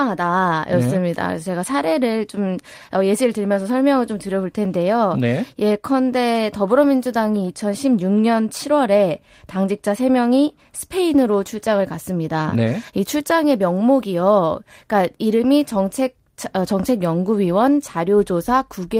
황당하다. 하나였습니다. 네. 그래서 제가 사례를 좀 어, 예시를 들면서 설명을 좀 드려볼 텐데요. 네. 예컨대 더불어민주당이 2016년 7월에 당직자 3명이 스페인으로 출장을 갔습니다. 네. 이 출장의 명목이요. 그러니까 이름이 정책 어, 정책연구위원 자료조사 국외